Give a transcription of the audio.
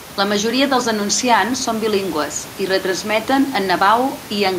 La majoria dels anunciants són bilingües i retransmeten en navaho i